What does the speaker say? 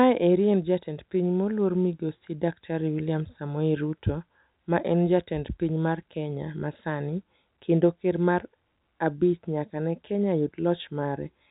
eri en jatend piny moluor migosi daktar Wiliam Samoei Ruto ma en jatend piny mar Kenya masani kendo ker mar abich nyaka ne Kenya yud lo ch mare.